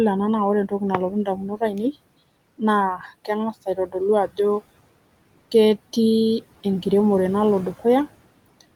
ena naa ore entoki nalotu idamunot aainei naa kagaz aitodolu ajo ketii enekiremore naloito dukuyaa